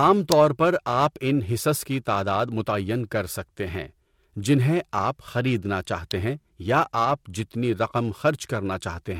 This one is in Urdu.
عام طور پر آپ ان حصص کی تعداد متعین کر سکتے ہیں جنہیں آپ خریدنا چاہتے ہیں یا آپ جتنی رقم خرچ کرنا چاہتے